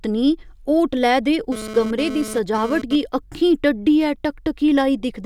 पत्नी होटलै दे उस कमरे दी सजावट गी अक्खीं टड्डियै टकटकी लाई दिखदे